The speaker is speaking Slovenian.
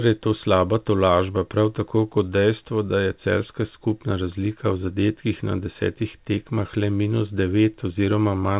je to slaba tolažba, prav tako kot dejstvo, da je celjska skupna razlika v zadetkih na desetih tekmah le minus devet oziroma manj